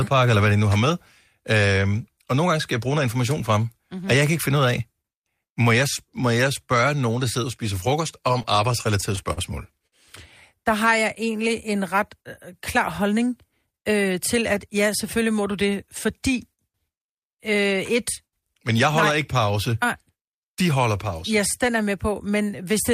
madpakke, eller hvad de nu har med. Øh, og nogle gange skal jeg bruge noget information frem, mm-hmm. og jeg kan ikke finde ud af, må jeg, må jeg spørge nogen, der sidder og spiser frokost, om arbejdsrelaterede spørgsmål? Der har jeg egentlig en ret øh, klar holdning øh, til, at ja, selvfølgelig må du det, fordi øh, et... Men jeg holder nej, ikke pause. Nej. De holder pause. Yes, den er med på. Men hvis det